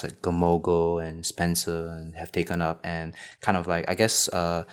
like Gamogo and Spencer have taken up, and kind of like I guess uh,